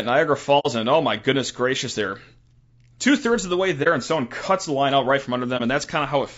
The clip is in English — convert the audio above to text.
Niagara Falls, and oh my goodness gracious, they're two thirds of the way there, and someone cuts the line out right from under them, and that's kind of how it